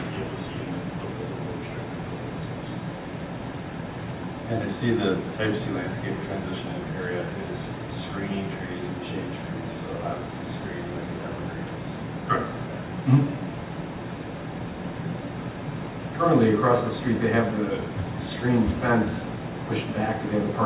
you'll be able to see in the local restricted And I see the type C landscape transition area is screening trees and shade trees, so obviously screening like evergreens. Correct. Mm -hmm currently across the street they have the screened fence pushed back because they have a